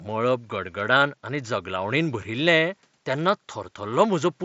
मळब गडगडान आनी जगलावणेन भरिल्लें तेन्ना थरथरलो म्हजो